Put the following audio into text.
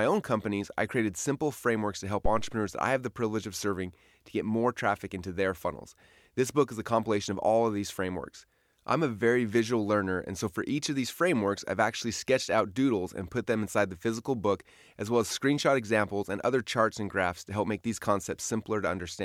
own companies, I created simple frameworks to help entrepreneurs that I have the privilege of serving to get more traffic into their funnels. This book is a compilation of all of these frameworks. I'm a very visual learner, and so for each of these frameworks, I've actually sketched out doodles and put them inside the physical book, as well as screenshot examples and other charts and graphs to help make these concepts simpler to understand.